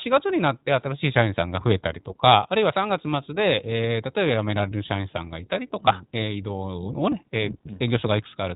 4月になって新しい社員さんが増えたりとか、あるいは3月末で、えー、例えば辞められる社員さんがいたりとか、うん、えー、移動をね、えー、うん、営業所がいくつかある